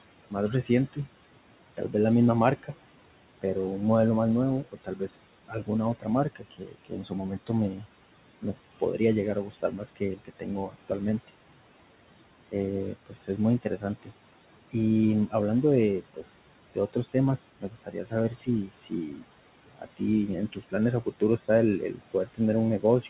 más reciente, tal vez la misma marca, pero un modelo más nuevo o tal vez alguna otra marca que, que en su momento me, me podría llegar a gustar más que el que tengo actualmente. Eh, pues es muy interesante. Y mm, hablando de, pues, de otros temas, me gustaría saber si, si a ti en tus planes a futuro está el, el poder tener un negocio, el ser